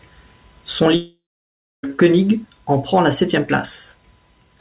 Son König en prend la septième place.